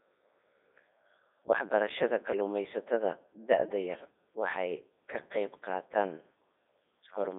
Waxbarashada kalluumaysatada da'da yar waxay ka qaybqaadataa